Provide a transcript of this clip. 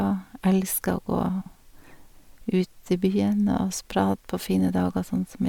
Og elsker å gå ut i byen og sprade på fine dager sånn som